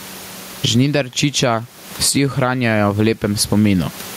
Žnidarčiča vsi ohranjajo v lepem spominu.